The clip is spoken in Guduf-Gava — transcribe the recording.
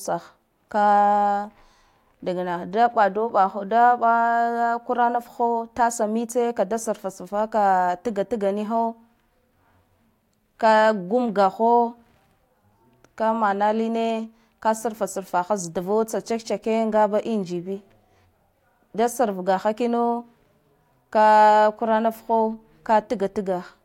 usa ha ka dagnaha da ɓado ɓahha da kura naf ha tasa miche ka da sarfasarfa ka tgatga niho ka gum gaho ka mana line ka sarfa sarfa ha za duvo tsa check-checke ngaba luji bi da sarfa ga ha kino ka kuranaf ha ka tga tga hha.